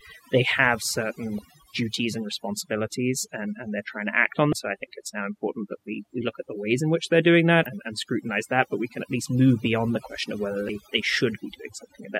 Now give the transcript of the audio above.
they have certain duties and responsibilities, and and they're trying to act on so I think it's now important that we we look at the ways in which they're doing that and, and scrutinize that, but we can at least move beyond the question of whether they they should be doing something